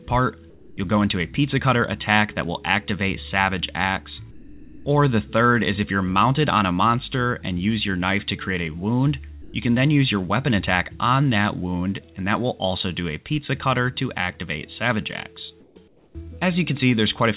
part, You'll go into a pizza cutter attack that will activate Savage Axe. Or the third is if you're mounted on a monster and use your knife to create a wound, you can then use your weapon attack on that wound, and that will also do a pizza cutter to activate Savage Axe. As you can see, there's quite a